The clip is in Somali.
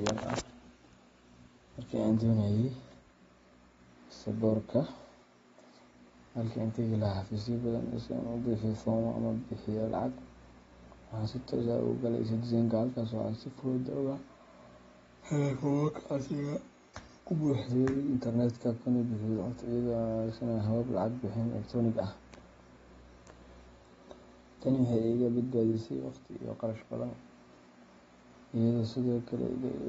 duwan ah. Markii aan doonayay baasaboorka, halkii aan tagi lahaa xafiisyo badan si aan u buuxiyo foomam ama u bixiyo lacag, waxaan si toos ah ugu galay eCitizenka, halkaas oo aan si fudud uga helay foomamka codsiga, ku buuxiyay internetka, kuna bixiyay lacagta iyadoo la adeegsanayo habab lacag bixin elektaroonik ah. Tani waxay iga badbaadisay waqti iyo kharash badan, iyadoo sidoo kale iga